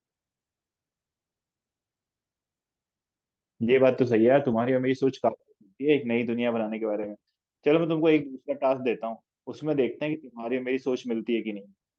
ये बात तो सही है यार तुम्हारी और मेरी सोच काफी है एक नई दुनिया बनाने के बारे में चलो मैं तुमको एक दूसरा टास्क देता हूँ उसमें देखते हैं कि तुम्हारी और मेरी सोच मिलती है कि नहीं